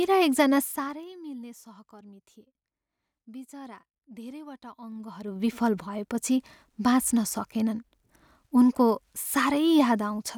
मेरा एकजना साह्रै मिल्ने सहकर्मी थिए, बिचरा धेरैवटा अङ्गहरू विफल भएपछि बाँच्न सकेनन्। उनको साह्रै याद आउँछ।